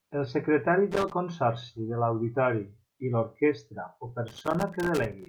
El Secretari del Consorci de L'Auditori i l'orquestra o persona que delegui.